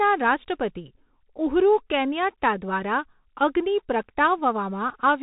રાષ્ટ્રપતિ Uhuru Kenyatta દ્વારા અગ્નિ પ્રગટાવવામાં